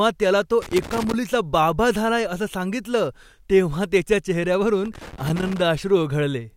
त्याला तो एका मुलीचा बाबा झालाय असं सांगितलं, तेव्हा त्याच्या चेहऱ्यावरून आनंदाश्रू ओघळले.